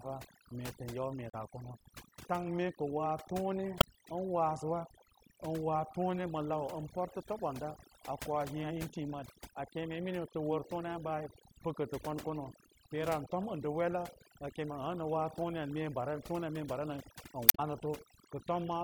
mee tan yau mee tas konwa tang mee ka waa tone an waasawa anwaa tone ma lau an porta tobonda koa niiya nstri mad, a kee minui tə war tona hambai pata kon kono, peera an tom a nda wela akem wani na waa toneyan mee mbaran na anda wanta a tom maaso